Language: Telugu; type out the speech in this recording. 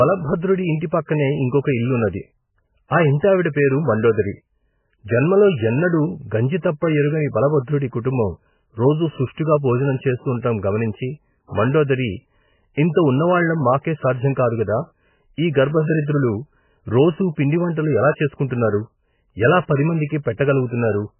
బలభద్రుడి ఇంటి పక్కనే ఇంకొక ఇల్లున్నది. ఆ ఇంటావిడ పేరు మండోదరి.జన్మలో ఎన్నడూ గంజితప్ప ఎరుగని బలభద్రుడి కుటుబం రోజూ సుష్టుగా భోజనం చేస్తూండటం గమనించి మండోదరి, ఇంత ఉన్నవాళ్లం మాకే సాధ్యంకాదుగదా, ఈ గర్భదరిద్రులు రోజూ పిండివంటలు ఎలా చేసుకుంటున్నారు ? ఎలా పదిమందికీ పెట్టగలుగుతున్నారు?